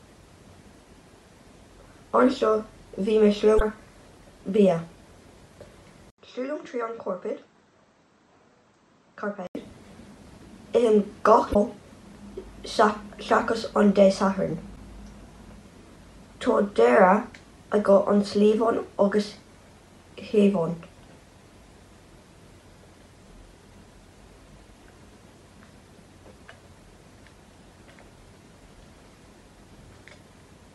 anseo hí me slummer bí. Slúm trí an corpid carpéid i an gach seachas an dé Saturn. Tá deire a go an slíhan agus héhhan.